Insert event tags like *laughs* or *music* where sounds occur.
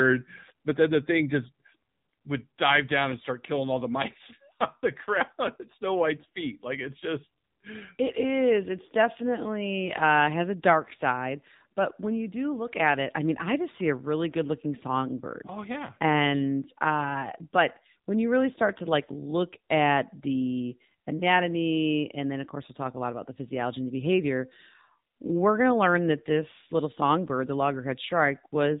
but then the thing just would dive down and start killing all the mice *laughs* on the ground at Snow White's feet. Like it's just it is. It's definitely uh, has a dark side, but when you do look at it, I mean, I just see a really good-looking songbird. Oh yeah. And uh, but when you really start to like look at the anatomy, and then of course we'll talk a lot about the physiology and the behavior. We're going to learn that this little songbird, the loggerhead shrike, was